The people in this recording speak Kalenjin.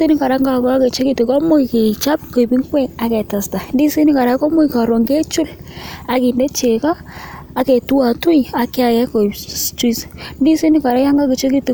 yegagoechekitun komuch kechob koik ingwek agetesta indisinik koraa komuch Karon kechul akinde chego agetuiyatui indisinik koraa yangaechekitun